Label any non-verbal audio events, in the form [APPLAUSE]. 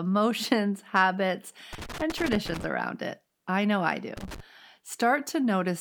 emotions, [LAUGHS] habits, and traditions around it. I know I do. Start to notice